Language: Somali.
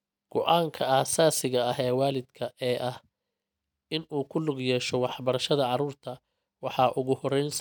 Go'aanka aasaasiga ah ee waalidka ee ah in uu ku lug yeesho waxbarashada carruurta waxaa ugu horrayn